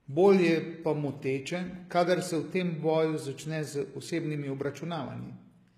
Bolj je pa moteče, kadar se v tem boju začne z osebnimi obračunavanji.